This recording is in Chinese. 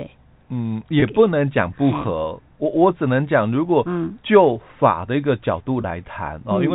对？嗯，也不能讲不合，我我只能讲，如果就法的一个角度来谈哦，因为